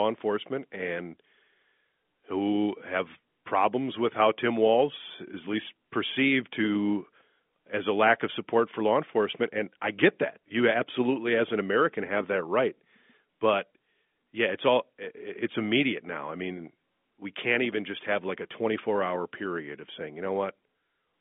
enforcement and who have problems with how Tim Walz is at least perceived to as a lack of support for law enforcement. And I get that. You absolutely, as an American, have that right. But yeah, it's all it's immediate now. I mean, we can't even just have like a 24 hour period of saying, you know what,